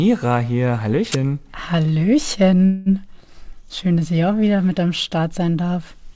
Amira hier. Hallöchen. Hallöchen. Schön, dass ich auch wieder mit am Start sein darf.